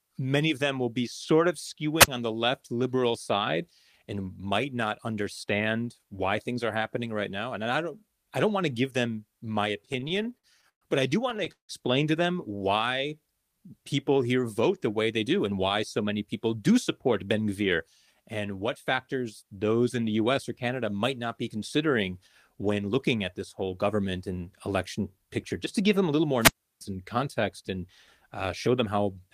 many of them will be sort of skewing on the left liberal side, and might not understand why things are happening right now. And I don't, I don't want to give them my opinion, but I do want to explain to them why people here vote the way they do and why so many people do support Ben Gvir and what factors those in the US or Canada might not be considering when looking at this whole government and election picture, just to give them a little more and context and uh, show them how,